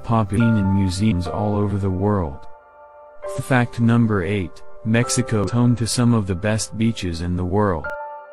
popular seen in museums all over the world. fact number 8, Mexico home to some of the best beaches in the world.